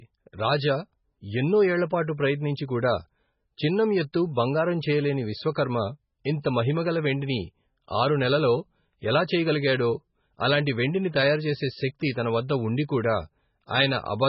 రాజా ఎన్నో ఏళ్ళపాటు ప్రయత్నించికూడా చిన్నంఎత్తు బంగారం చెయ్యలేని విశ్వకర్మ ఇంతమహిమగల వెండిని ఆరునెలలో ఎలా చేయగలిగాడు అలాంటి వెండిని తయారు చేసే శక్తి తనవద్ద వుండికూడా ఆయన